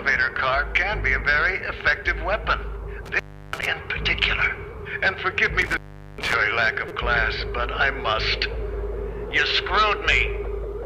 elevator car can be a very effective weapon. in particular. And forgive me momentary lack of class, but I must. You screwed me.